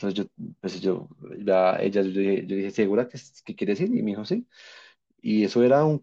Entonces yo, pues yo, la- ella, yo, dije, yo dije, ¿segura que, que quieres ir? Y me dijo, sí. Y eso era un